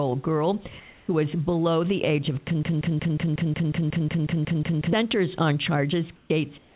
old girl who was below the age of consent. centers on charges Gaetz